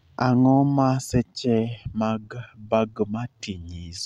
Ang'o ma seche mag bagmati nyiso